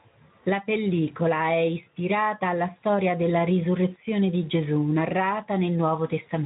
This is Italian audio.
La pellicola è ispirata alla storia della risurrezione di Gesù narrata nel Nuovo Testamento.